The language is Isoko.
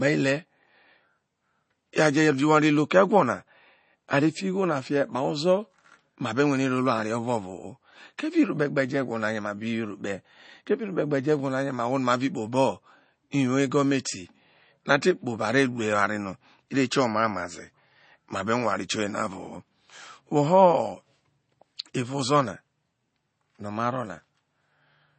ile̱ aje ware luke egwo na a re fi ugho na fi ekpa ozo ma be rue riro lu oware o̱vo̱ voho eve irakpe gbe̱ jo̱ e̱qwo na ha qo ma be wo irukpe̱ ko̱ ere irukpa jo̱ e̱gwo na ha yo ahwo no̱ ma vi bi kpo bo iwo egometi yo̱ a te kpo be are ruo ewao no ire kieho omai omaze yo ma be rue were tioye o̱vo ho evao ozo na no maro na